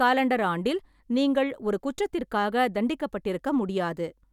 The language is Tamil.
காலண்டர் ஆண்டில் நீங்கள் ஒரு குற்றத்திற்காக தண்டிக்கப்பட்டிருக்க முடியாது.